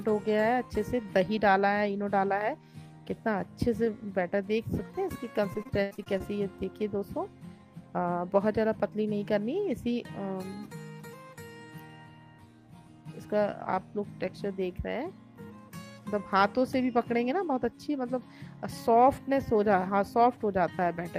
हो गया है अच्छे से दही डाला है इनो डाला है कितना अच्छे से बैटर देख सकते हैं इसकी कंसिस्टेंसी कैसी है देखिए दोस्तों बहुत ज़्यादा पतली नहीं करनी इसी आ, इसका आप लोग टेक्सचर देख रहे हैं मतलब हाथों से भी पकड़ेंगे ना बहुत अच्छी मतलब सॉफ्टनेस हो जा हाँ सॉफ्ट हो जाता है बैटर